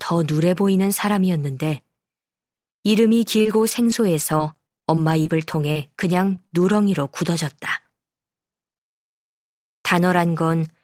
더 누래 보이는 사람이었는데 이름이 길고 생소해서 엄마 입을 통해 그냥 누렁이로 굳어졌다. 단어란 건